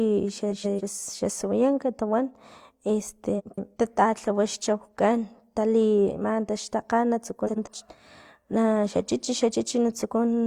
xa- xa- xaswayank tawan este tatalhawa xchaukan tali taxtakga tsuku ta xa chichi xa chichi natsuku